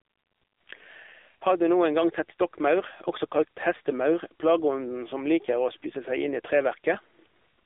Har du noen gang sett stokkmaur, også kalt hestemaur, plageånden som liker å spise seg inn i treverket?